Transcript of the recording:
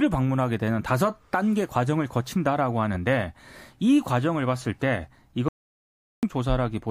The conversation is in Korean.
방문하게 되는 다섯 단계 과정을 거친다라고 하는데 이 과정을 봤을 때 이거는 조사라기보다는